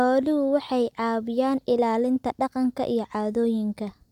Xooluhu waxay caawiyaan ilaalinta dhaqanka iyo caadooyinka.